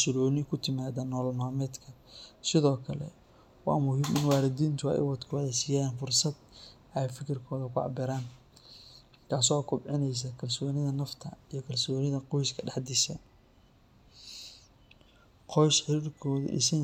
xasillooni ku timaadda nolol maalmeedka. Sidoo kale, waa muhiim in waalidiintu ay ubadkooda siiyaan fursad ay fikir kooda ku cabiraan, taasoo kobcinaysa kalsoonida nafta iyo kalsoonida qoyska dhexdiisa. Qoys xiriirkoodu dhisan